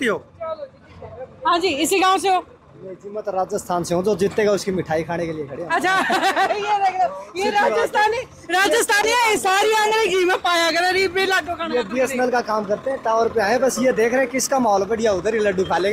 हो हाँ जी इसी गाँव से हो जी मैं तो राजस्थान से हूँ जो जीतेगा उसकी मिठाई खाने के लिए खड़े अच्छा ये ये राजस्थानी राजस्थानी है सारी अंग्रेजी में पाया कर ये लड्डू खाने ये का काम करते हैं टावर पे आए बस ये देख रहे हैं किसका माहौल बढ़िया उधर ही लड्डू खा लेंगे